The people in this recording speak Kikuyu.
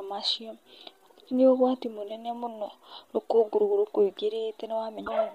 macio. Nĩ ũgwati mũnene mũno rũkũngũ rũkũingĩrĩte nomenye